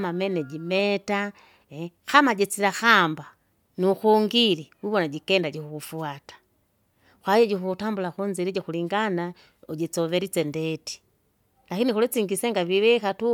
meme jimeta, kama jisira kamba, nukungiri, wiwona jikenda jikukufwata. Kwahiyo jikukutambura kunziri ijo kulingana! ujisovelise ndeti. Lakini kulisingi singa vivika tuku